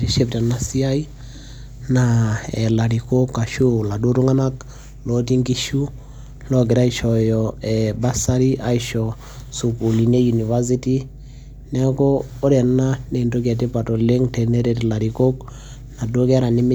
naitiship tene siai naa ilarikok ashu iladuoo tung'anak lootii nkishu oogira aishooyo bursary aisho sukuulini e university, neeku ore ena naa entoki etipat oleng' teneret ilarikok inaduoo kera